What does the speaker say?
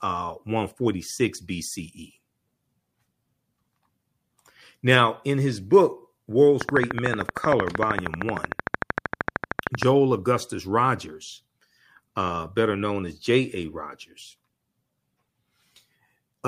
uh, 146 BCE. Now, in his book, World's Great Men of Color, Volume 1. Joel Augustus Rogers, uh, better known as J.A. Rogers,